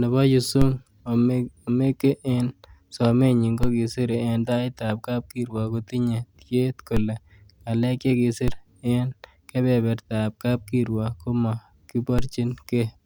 nebo Yusung, Omeke, en somenyin kokisir en taitab kapkirwok kotinye tiet kole ngalek chekikisir en kebebertab kapkirwok komo kiborchin gee.